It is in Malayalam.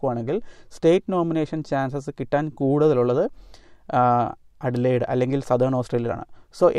നോക്കുവാണെങ്കിൽ സ്റ്റേറ്റ് നോമിനേഷൻ ചാൻസസ് കിട്ടാൻ കൂടുതലുള്ളത് അഡ്ലൈഡ് അല്ലെങ്കിൽ സദേൺ ഓസ്ട്രേലിയയിലാണ് സോ